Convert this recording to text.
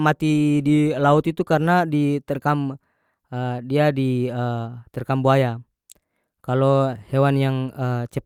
mati di laut itu karena di terkam dia di terkam buaya kalo hewan yang